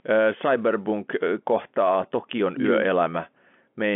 Cyberpunk kohtaa Tokion mm. yöelämä